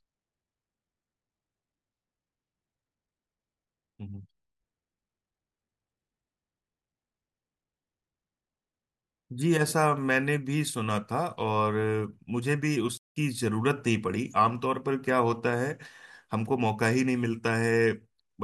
हम्म। जी ऐसा मैंने भी सुना था और मुझे भी उसकी जरूरत नहीं पड़ी आमतौर पर क्या होता है हमको मौका ही नहीं मिलता है